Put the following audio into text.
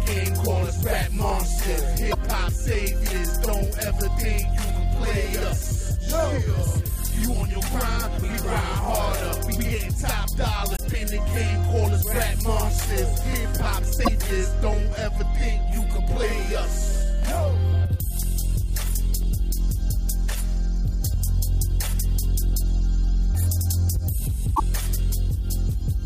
faces, hip hop sages don't